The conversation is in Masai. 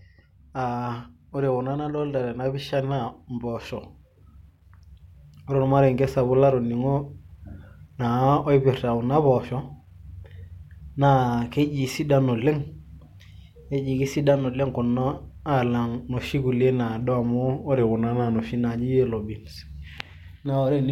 ore kuna nadoolta tena pisha naa poosho. ore ormarenke latoningo lekuna poosho. naa keji isidan oleng aalang inoshi naado amu ore kuna naa inoshi naaji yellow beans na ore